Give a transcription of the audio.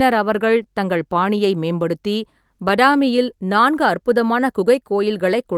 அவர்கள் தங்கள் பாணியை மேம்படுத்தி, பாடாமியில் நான்கு அற்புதமான குகைக் கோயில்களைக்